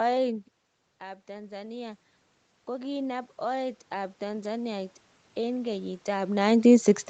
oet ap tanzanite, kokinap oet ap tanzanite en keyit ap 1967